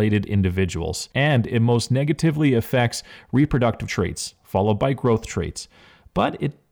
individuals, and it most negatively affects reproductive traits, followed by growth traits. But it